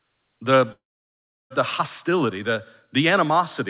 the, the hostility, the, the animosity